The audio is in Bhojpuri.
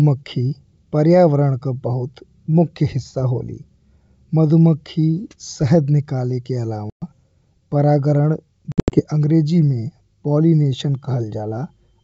मधुमक्खी पर्यावरण का बहुत मुख्य हिस्सा होली। मधुमक्खी शहद निकालने के अलावा परागण जेके अंग्रेजी में पोलिनेशन कहल जाला।